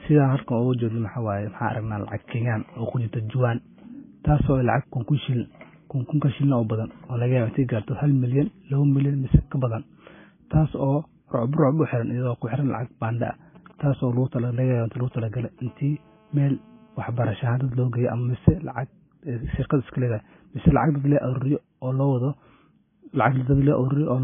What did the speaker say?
Sidha halkan oga jedno waxa laga Kenyan oo malyan malyan u xiran , xaalad la yaab leh oo qof si kedis ah ama lama filaan ah u helo juwan ama boorso lacag buuxda leh. Waa dhacdo keeni karta farxad, wareer, iyo xitaa cabsi, iyadoo ku xiran meesha laga helay iyo duruufaha la socda. Xeerarka iyo akhlaaqda bulsho waxay tilmaamayaan in haddii qof uu helo juwan lacag leh, gaar ahaan meel dadweyne